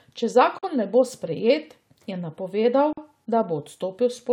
Če zakon ne bo sprejet, je napovedal, da bo odstopil s